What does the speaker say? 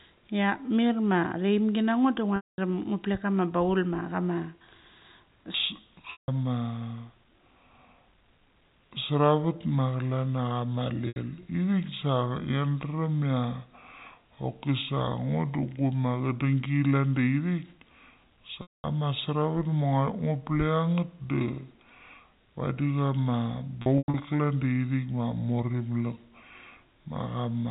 Ia mir ma athoimgi nango de ngua deren ngua. Nleck kama baul ma kam sravet ma klan chia ama lel. Ithik sa ngia darem chia chocki sa ngo de guama chedengi klan da ithik, sa kama sravet de vadi kama baul klan da ithik ma moeimalach, ma kama